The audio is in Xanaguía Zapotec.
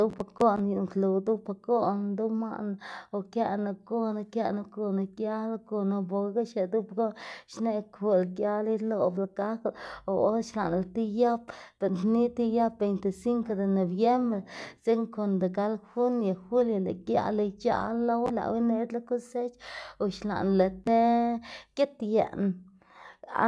duwpagolná uyuꞌnnkluw duwpagolná duwmaná okënu gon okënu uyunu gial gonno boka xneꞌ duwpagolná xneꞌg kulá gial iloꞌblá gaklá o or xkaꞌlá ti yap biꞌnnpni ti yap vienticinco de noviembre dzekna konda gal junio, julio lëꞌ giaꞌ lëꞌ ic̲h̲aꞌla lowa lëꞌwu ineꞌdzla kosech o xlaꞌnlá te git yeꞌn